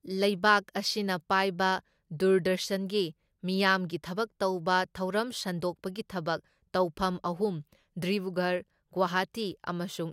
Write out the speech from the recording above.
ꯂꯩꯕꯥꯛ ꯑꯁꯤꯅ ꯄꯥꯏꯕ ꯗꯨꯔꯗꯔꯁꯟꯒꯤ ꯃꯤꯌꯥꯝꯒꯤ ꯊꯕꯛ ꯇꯧꯕ ꯊꯧꯔꯝ ꯁꯟꯗꯣꯛꯄꯒꯤ ꯊꯕꯛ ꯇꯧꯐꯝ ꯑꯍꯨꯝ ꯗꯤꯕ꯭ꯔꯨꯒꯔꯍ, ꯒꯨꯋꯥꯍꯥꯇꯤ ꯑꯃꯁꯨꯡ